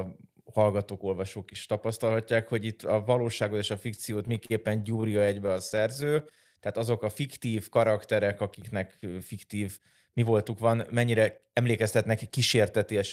a hallgatók, olvasók is tapasztalhatják, hogy itt a valóságot és a fikciót miképpen gyúrja egybe a szerző, tehát azok a fiktív karakterek, akiknek fiktív mi voltuk van, mennyire emlékeztetnek kísértetiesen